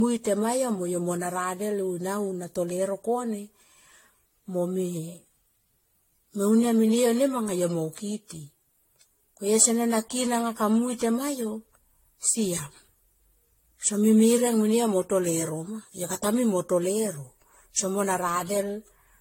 mui tema yo mo yo mona radel oh na ho na to leuro kone mo me unia mene yo nema yo mo kiti. Ko yo sene na ki nanga ka mui tema yo siam some menang mene yo mo to leuro ma. Yo kata mui mo to leuro somona radel